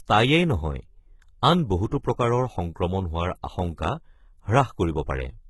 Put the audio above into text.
ষ্টাইয়েই নহয়, আন বহুতো প্ৰকাৰৰ সংক্ৰমণ হোৱাৰ আশংকা হ্ৰাস কৰিব পাৰে।